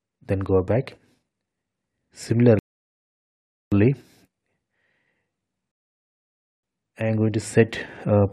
then go back similarly I am going to set uh,